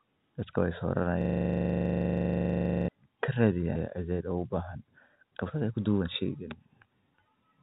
iyo taageero joogto ah.